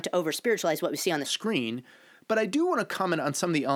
to over spiritualize what we see on the screen, but I do want to comment on some of the